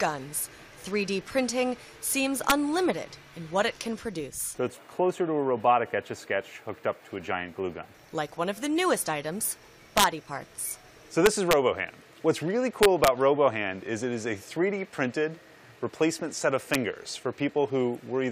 guns, 3D printing seems unlimited in what it can produce. So it's closer to a robotic etch a sketch hooked up to a giant glue gun. Like one of the newest items, body parts. So this is RoboHand. What's really cool about RoboHand is it is a 3D printed replacement set of fingers for people who were either